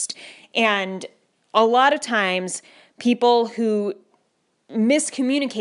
And a lot of times, people who miscommunicate